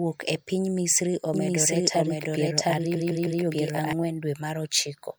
e piny Misri omedore tarik piero ariyo gi ang'wen dwe mar ochiko